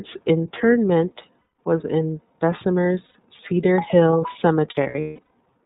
interment was in Bessemer's Cedar Hill Cemetery.